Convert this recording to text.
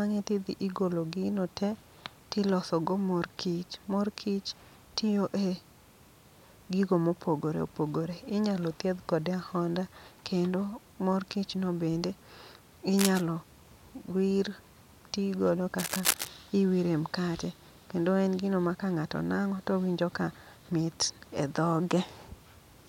wang'e tidhi igolo gino te tilosogo mor kich. Mor kich tiyo e gigo mopogore opogore, inyalo thiedh kode ahonda, kendo mor kichno bende inyalo wir ti godo kaka iwire mkate. Kendo en gino maka ng'ato nang'o towinjo ka mit e dhoge.